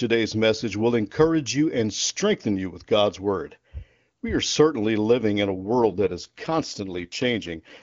today's message will encourage you and strengthen you with God's Word. We are certainly living in a world that is constantly changing,